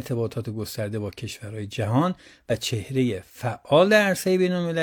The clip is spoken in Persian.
ارتباطات گسترده با کشورهای جهان و چهره فعال در عرصه المللی